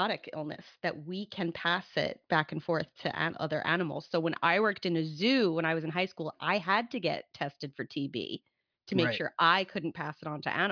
illness that we can pass it back and forth to an- other animals? So when I worked in a zoo when I was in high school, I had to get tested for TB to make right. sure I couldn't pass it on to